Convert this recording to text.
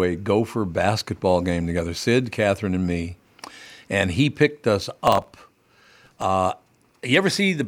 a Gopher basketball game together, Sid, Catherine, and me. And he picked us up. Uh, you ever see the